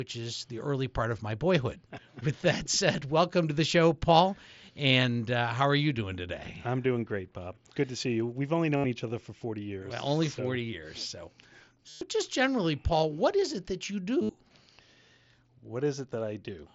which is the early part of my boyhood. with that said, welcome to the show, Paul, and uh, how are you doing today? I'm doing great, Bob. Good to see you. We've only known each other for 40 years. Well, only so. 40 years, so. So, just generally, Paul, what is it that you do? What is it that I do?